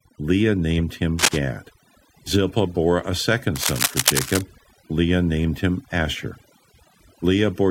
Leah named him Gad. Zilpah bore a second son for Jacob. Leah named him Asher. Leah bore